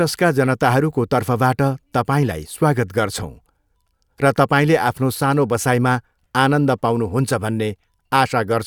जनताहरूको तर्फबाट तपाईँलाई स्वागत गर्छौ र तपाईँले आफ्नो सानो बसाइमा आनन्द पाउनुहुन्छ भन्ने आशा